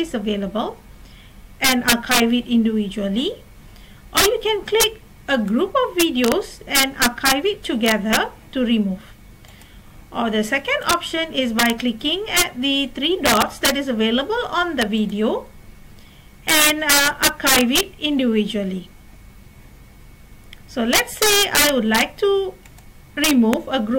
is available and archive it individually. Or you can click a group of videos and archive it together to remove. Or the second option is by clicking at the three dots that is available on the video and uh, archive it individually. So let's say I would like to remove a group